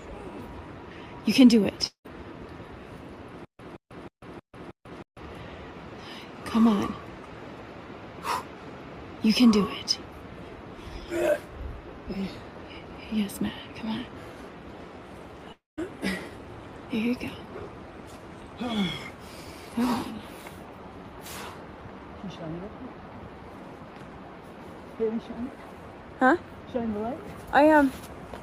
You can do it. Come on. You can do it. Yes, Matt. Come on. Here you go. Huh? Shine the light? I am.